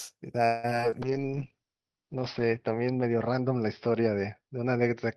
era bien, no sé, también medio random la historia de, de una anécdota